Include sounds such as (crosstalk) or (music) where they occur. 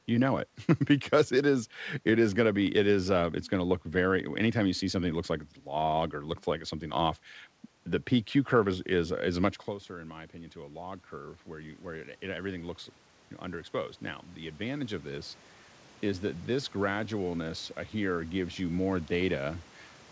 you know it (laughs) because it is it is going to be it is uh, it's going to look very. Anytime you see something that looks like it's log or looks like it's something off, the PQ curve is is is much closer, in my opinion, to a log curve where you where it, it, everything looks you know, underexposed. Now, the advantage of this is that this gradualness uh, here gives you more data